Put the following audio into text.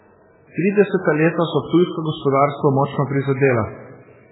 Trideseta leta so ptujsko gospodarstvo močno prizadela.